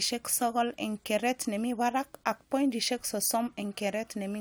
sokol eng keret nemi barak ak poindishek sosom eng keret nemi